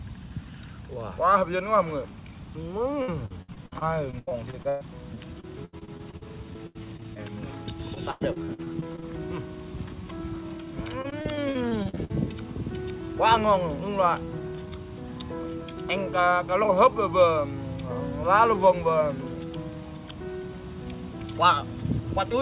wow. quá hấp dẫn quá mọi người mm. ai ngon thiệt á em không tả được mm. quá ngon nhưng loại. anh cá cá lóc hấp ờ, vừa ờ, lá lô vòng vừa quá quá túi